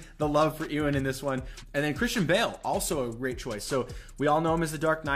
the love for Ewan in this one. And then Christian Bale, also a great choice. So we all know him as the Dark Knight.